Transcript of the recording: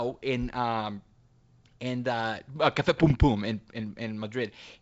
in. Um, and uh, uh, Cafe Pum Pum in, in, in, Madrid.